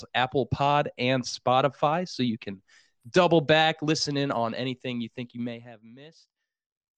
Apple Pod and Spotify. So you can double back, listen in on anything you think you may have missed.